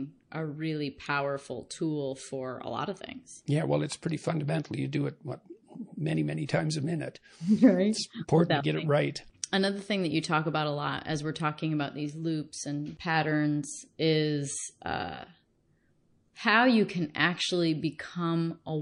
a really powerful tool for a lot of things. Yeah, well, it's pretty fundamental. You do it what many many times a minute. Right. It's important to get it right another thing that you talk about a lot as we're talking about these loops and patterns is uh, how you can actually become